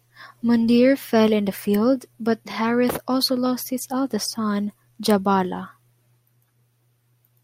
Mundhir fell in the field, but Harith also lost his eldest son Jabalah.